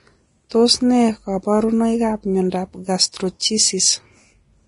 Tos ne kaborunoikap miondop Gastroschisis